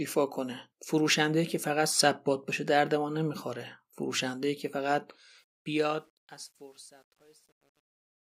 ایفا کنه فروشنده که فقط ثبات باشه ما نمیخوره فروشنده که فقط بیاد از فرصت استفاده کنه